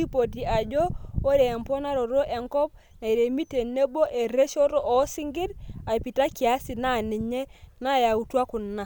ripoti ajo ore emponaroto enkop nairemi tenebo ereshoto oo sinkirr aipita kiasi naa ninye naayautua kuna.